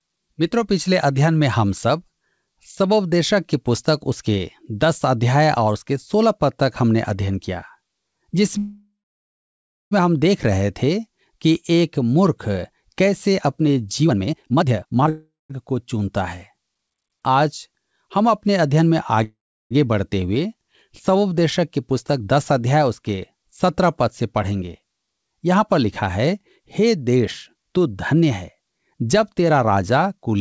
मित्रों पिछले अध्ययन में हम सब सबोपदेशक की पुस्तक उसके दस अध्याय और उसके सोलह पद तक हमने अध्ययन किया जिसमें हम देख रहे थे कि एक मूर्ख कैसे अपने जीवन में मध्य मार्ग को चुनता है आज हम अपने अध्ययन में आगे बढ़ते हुए सवोपदेशक की पुस्तक दस अध्याय उसके सत्रह पद से पढ़ेंगे यहां पर लिखा है हे देश तू धन्य है जब तेरा राजा कुलीन